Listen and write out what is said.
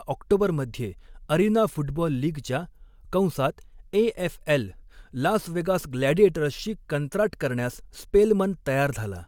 ऑक्टोबरमध्ये, arena football लीगच्या कंसात एएफएल लास वेगास ग्लॅडिएटर्सशी कंत्राट करण्यास स्पेलमन तयार झाला.